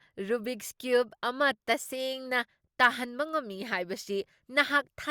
Rubik's cube ꯑꯃꯇꯁꯦꯡꯅ ꯇꯥꯍꯟꯕ ꯉꯝꯃꯤ ꯍꯥꯏꯕꯁꯤ ꯅꯍꯥꯛ